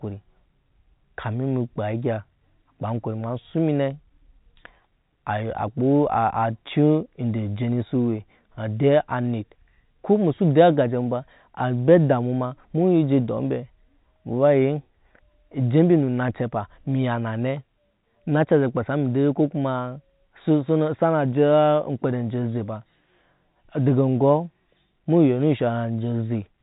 ankuri kamin mu kpaa egya a kpaa ankuri ema suŋ emi ne akpoo. a ciya ende oje ni su we a dee anit ko musu de agaje mu ba gmbe da mu ma mu nyi je dɔɔ mbe o waa yee oje mbi nu onacɛ ba emu ya na ne once je kpasa mu dede ko kumaa sa na je enkpede enje oze ba dege ŋgɔɔ mu yen o shoura anje aze.